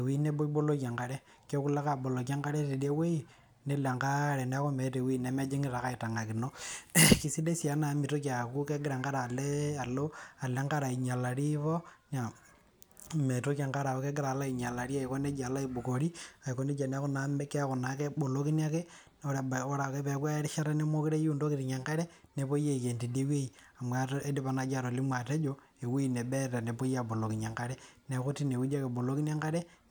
wuei nebo iboloki enkare, keeku ilo ake aboloki enkare tidie wuei nelo enkaare neeku meeta ewuei nemejing'ita ake aitang'akino. Kesidai sii ena amu mitoki aaku kegira enkare ale alo alo enkare ainyalari hivo naam meitoki enkare aaku kegira alo ainyalari aiko neija alo aibukori aiko neija. Neeku naa keeku naake ebolokini ake neeku ore ebaiki ore ake peeku erishata nemekure eyeu ntokitin enkare nepuoi aiken tidie wuei amu ata aidipa nai atolimo atejo ewuei nebo eeta napuoi aabolokinye enkare. Neeku tine wueji ake ebolokini enkare,